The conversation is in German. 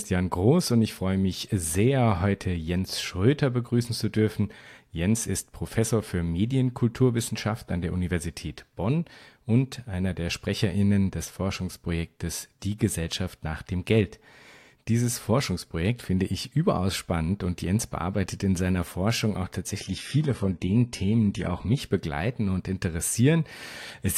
ist Jan Groß und ich freue mich sehr, heute Jens Schröter begrüßen zu dürfen. Jens ist Professor für Medienkulturwissenschaft an der Universität Bonn und einer der Sprecherinnen des Forschungsprojektes Die Gesellschaft nach dem Geld. Dieses Forschungsprojekt finde ich überaus spannend und Jens bearbeitet in seiner Forschung auch tatsächlich viele von den Themen, die auch mich begleiten und interessieren. Es